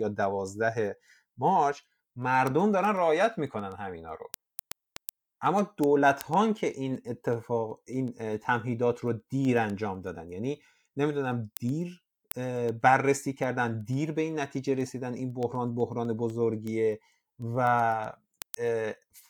یا 12 مارچ مردم دارن رعایت میکنن همینا رو اما دولت ها که این اتفاق این تمهیدات رو دیر انجام دادن یعنی نمیدونم دیر بررسی کردن دیر به این نتیجه رسیدن این بحران بحران بزرگیه و